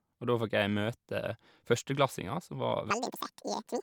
Og da fikk jeg møte førsteklassinger som var veldig interessert i kjemi.